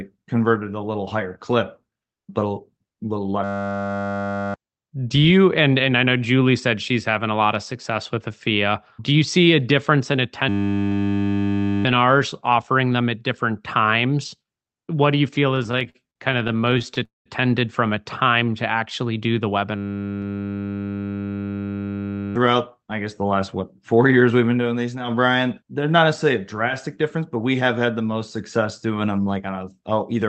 converted a little higher clip, but a little less do you and and I know Julie said she's having a lot of success with AFEA. Do you see a difference in attendance webinars, offering them at different times? What do you feel is like kind of the most attended from a time to actually do the webinars? throughout, I guess, the last what four years we've been doing these now, Bryan. They're not necessarily a drastic difference, but we have had the most success doing them like on a oh, either